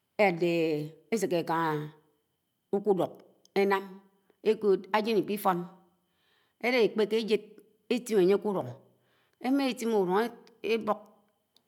éseké ékama ñkuduk eñam ek̄o̱d ãjen ñkpifo̱n ẽla ékpekẽ éjed étim ànyr k̄e úlun éma étim ké ulũn ẽbo̱k,